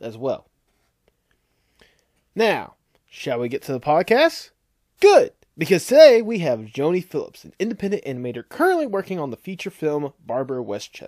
as well. Now, shall we get to the podcast? Good, because today we have Jonni Phillips, an independent animator currently working on the feature film Barbara Westchester